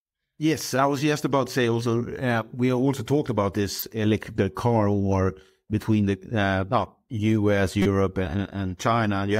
Yes, I was just about to say also, uh, we also talked about this electric car war between the uh, US, Europe, and, and China. you